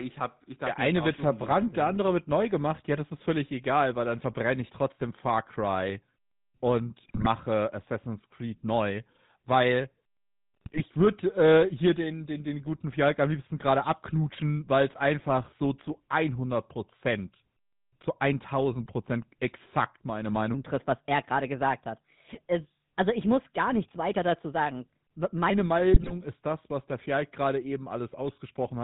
Ich hab, ich der eine wird verbrannt, der andere wird neu gemacht. Ja, das ist völlig egal, weil dann verbrenne ich trotzdem Far Cry und mache Assassin's Creed neu, weil ich würde äh, hier den, den, den guten Fialk am liebsten gerade abknutschen, weil es einfach so zu 100 Prozent zu 1000 Prozent exakt meine Meinung trifft, was er gerade gesagt hat. Es, also ich muss gar nichts weiter dazu sagen. Meine Meinung ist das, was der Fjalk gerade eben alles ausgesprochen